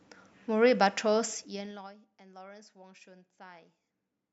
Murray Buttrose Ian Loy and Lawrence Wong Shyun Tsai